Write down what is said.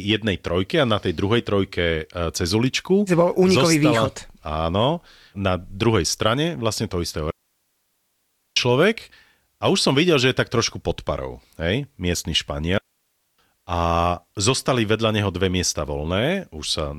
jednej trojke a na tej druhej trojke e, cez uličku. To bol únikový zostala, východ. Áno. Na druhej strane vlastne toho istého človek a už som videl, že je tak trošku pod parou. Hej, miestny Španiel. A zostali vedľa neho dve miesta voľné. Už sa